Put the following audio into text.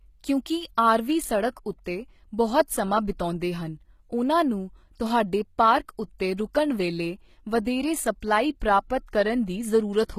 ਕਿਉਂਕਿ ਆਰਵੀਅਰ ਸੜਕ ਉੱਤੇ ਬਹੁਤ ਸਮਾਂ ਬਿਤਾਉਂਦੇ ਹਨ, ਉਨ੍ਹਾਂ ਨੂੰ ਤੁਹਾਡੇ ਪਾਰਕ ਉੱਤੇ ਰੁਕਣ ਵੇਲੇ ਵਧੇਰੇ ਸਪਲਾਈ ਪ੍ਰਾਪਤ ਕਰਨ ਦੀ ਜ਼ਰੂਰਤ